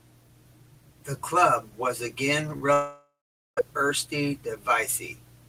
The club was again Eerste Divisie.